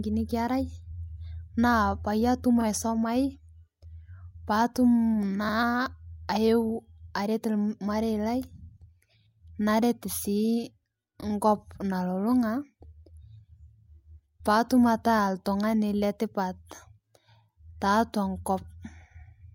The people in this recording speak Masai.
nkini kerai naa peyie atum aisomai paatum naa ayeu aret lmarei lai naret sii nkop nalulung'a paatum ataa ltung'ani letipat taatua nkop.